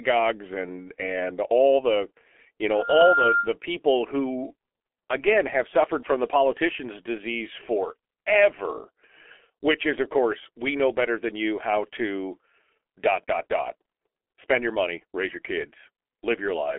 demagogues and and all the you know all the the people who again have suffered from the politician's disease forever which is of course we know better than you how to dot dot dot spend your money raise your kids live your lives